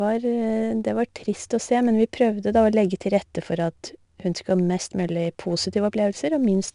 var Det var trist å se, men vi prøvde, da, å legge til rette for at hun skulle ha mest mulig positive opplevelser og minst